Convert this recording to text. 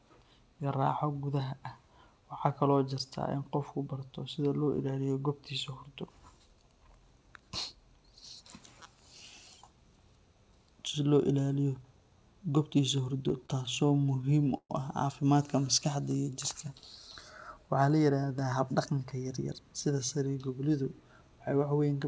waxaa ladahaa hab daqanka yaryar waxeey